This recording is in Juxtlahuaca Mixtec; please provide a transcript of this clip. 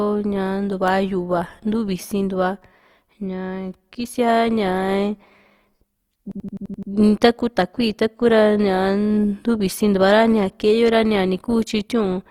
ña nduva yu´va ntu visi´n tua ña kisia ña ntaku takui taku ra ña nbtu visi´n tua´ra nia keeyo ra nia ni kutyi tiun